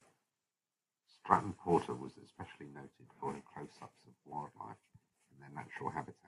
Stratton-Porter was especially noted for her close-up photographs of wildlife in their natural habitat.